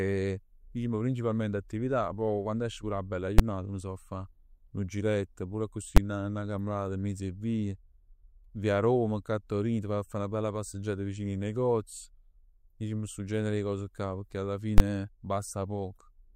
Principalmente attività, pò quann esce pur 'a bella jurnat, uno s' va a fa nu girett, pure accussì 'na camminat miezz 'e vie. Via Roma ccà a Torino, ti vaje a fa 'na bella passeggiata vicino 'e negozi. Dicimm stu genere ccà pecchè alla fine basta poco,